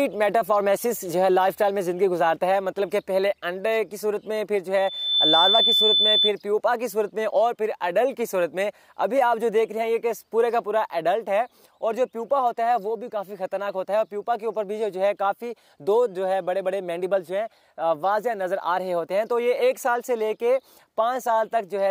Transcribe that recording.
मेटाफॉर्मेसिस जो है life style में ज़िंदगी गुजारता है मतलब कि पहले अंडे की सूरत में फिर जो है लार्वा की सूरत में फिर प्यूपा की सूरत में और फिर अडल्ट की सूरत में अभी आप जो देख रहे हैं ये कि पूरे का पूरा एडल्ट है और जो प्यूपा होता है वो भी काफ़ी ख़तरनाक होता है और प्यूपा के ऊपर भी जो है काफ़ी दो जो है बड़े बड़े मैंडिबल जो हैं वाजह नज़र आ रहे होते हैं तो ये एक साल से कर पाँच साल तक जो है